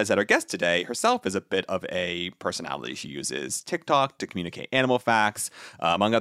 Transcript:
that our guest today herself is a bit of a personality. She uses TikTok to communicate animal facts, uh, among